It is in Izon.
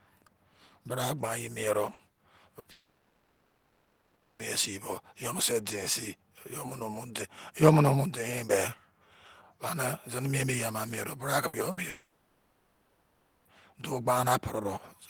gbam niro mien sin bo iyo me se den sin omene mu den be gba ne zine mien ama iye ama mien do gba to gba na peroro